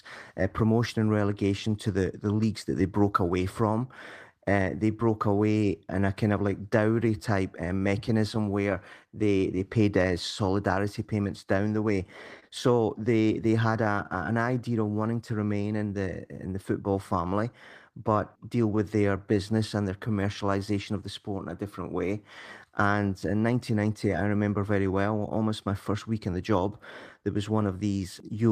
uh, promotion and relegation to the, the leagues that they broke away from uh, they broke away in a kind of like dowry type uh, mechanism where they they paid uh, solidarity payments down the way. So they they had a, a, an idea of wanting to remain in the in the football family, but deal with their business and their commercialization of the sport in a different way. And in 1990, I remember very well, almost my first week in the job, there was one of these